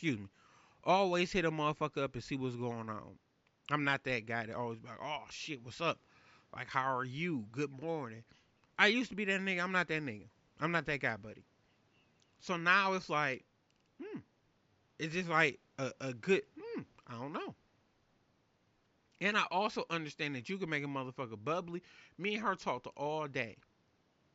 excuse me. Always hit a motherfucker up and see what's going on. I'm not that guy that always like, oh shit, what's up? Like, how are you? Good morning. I used to be that nigga. I'm not that nigga. I'm not that guy, buddy. So now it's like, hmm. It's just like a, a good, hmm, I don't know. And I also understand that you can make a motherfucker bubbly. Me and her talked all day.